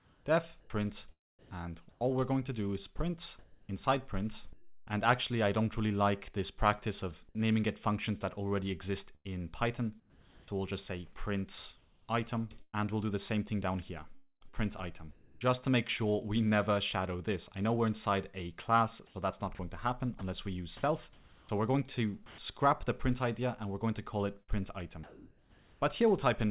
def print, and all we're going to do is print inside print and actually, I don't really like this practice of naming it functions that already exist in Python. So we'll just say print item, and we'll do the same thing down here, print item, just to make sure we never shadow this. I know we're inside a class, so that's not going to happen unless we use self. So we're going to scrap the print idea and we're going to call it print item. But here we'll type in